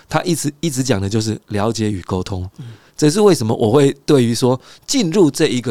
他一直一直讲的就是了解与沟通。这是为什么我会对于说进入这一个